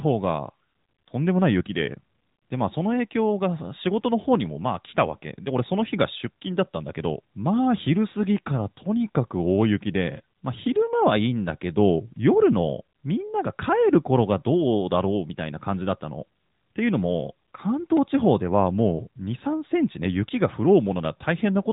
方がとんでもない雪で、でまあその影響が仕事の方にもまあ来たわけ。で、俺その日が出勤だったんだけど、まあ昼過ぎからとにかく大雪で、まあ昼間はいいんだけど、夜のみんなが帰る頃がどうだろうみたいな感じだったの。っていうのも、関東地方ではもう2、3センチね、雪が降ろうものなら大変なこ